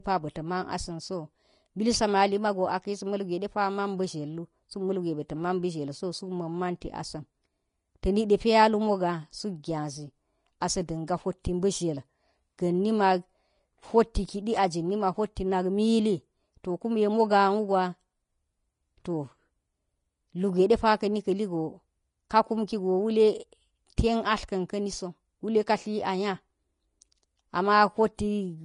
ba̱ ta̱ man asa̱n sowu, milsa mali mango a ka̱ yis malgwe de a ta man mba̱ztile wu suk malgwe ba̱ ta mma̱n mba̱zhlw sowu suk mma̱n manti asan ta̱ nide pyahu mooga suk gyazi asa̱ danga hot mba̱ zhle ga̱n nima hoti kidi a ga̱n mima hoti nak mili to kume mogo wugwa toh ilgwe depaa ka̱ni ka̱ligo ka kumki go wule tan atl kan ka̱i so, wule ka tli a nya ama hot ko,